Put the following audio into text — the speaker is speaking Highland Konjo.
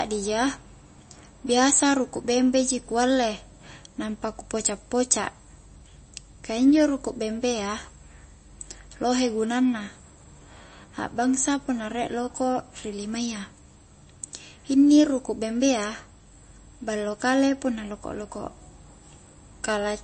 caddi ja biasa ruku' bembe ji ku alle nampa ku poca-poca' ka injo ruku' bembea lohe gunanna a'bangsa punna rie loko' ri limayya inni ruku' bembea ballo kale punna loko'-loko' ka